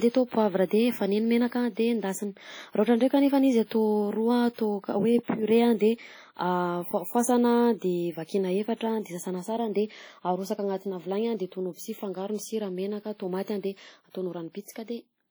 de atao poivre de afaneny menaka de endasiny; raha ohatra dreky nefany izy atao ro atao hoe pure ah de ah foasana de vakina efatra de sasana sara de arosaka anaty vilany de ataonao aby sy fangarony a sira, menaka, tomaty de ataonao rano bitsika de